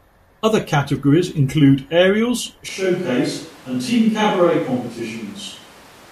Other categories include Aerials, Showcase, and Team Cabaret competitions.